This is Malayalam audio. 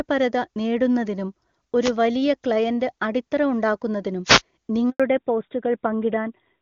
നേടുന്നതിനും ഒരു വലിയ ക്ലയന്റ് അടിത്തറ ഉണ്ടാക്കുന്നതിനും നിങ്ങളുടെ പോസ്റ്റുകൾ പങ്കിടാൻ